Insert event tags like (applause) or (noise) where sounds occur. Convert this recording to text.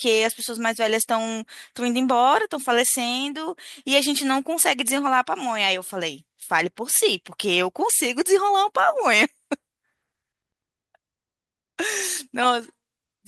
as pessoas mais velhas estão estão indo embora, estão falecendo, e a gente não consegue desenrolar a pamonha. Aí eu falei, fale por si, porque eu consigo desenrolar uma pamonha. (laughs) Nossa,